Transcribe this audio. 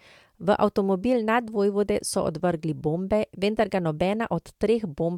V avtomobil nadvojvode so odvrgli bombe, vendar ga nobena od treh bomb